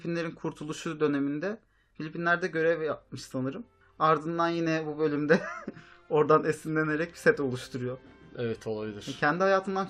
Filipinlerin kurtuluşu döneminde Filipinler'de görev yapmış sanırım. Ardından yine bu bölümde oradan esinlenerek bir set oluşturuyor. Evet olabilir. E, kendi hayatından